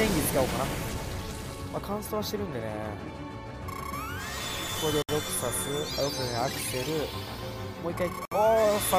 戦技使おうかなまあ、乾燥はしてるんでねここでロクサスあアクセルもう一回おおさ